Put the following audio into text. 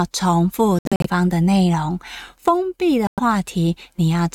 重复对方的内容。封闭的话题你要